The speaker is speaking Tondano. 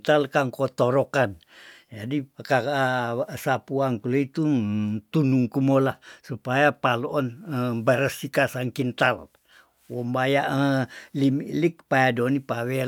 kintal kangko torokan, jadi pekaka waasapuang kulei tung- tunungkumola supaya paloon baresika sang kintal, wombaya limlik pa doni pa